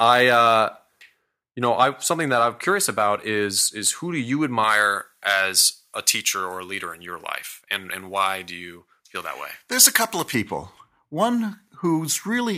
I uh, you know, I something that I'm curious about is is who do you admire as a teacher or a leader in your life, and and why do you feel that way? There's a couple of people. One who's really